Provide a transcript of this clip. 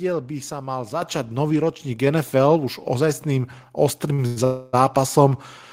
nediel by sa mal začať nový ročník NFL už ozajstným ostrým zápasom.